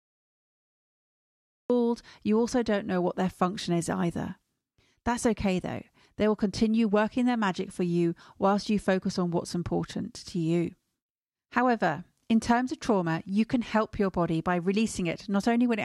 called, you also don't know what their function is either. That's okay though. They will continue working their magic for you whilst you focus on what's important to you. However, in terms of trauma, you can help your body by releasing it, not only when it